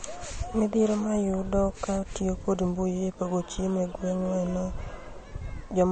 Midhiero mayudo ka atiyo kod mbui e pogo chiemo e gweng en ni,